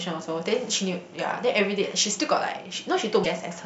also then she knew ya then everyday eh she still got like she know she took Jazz as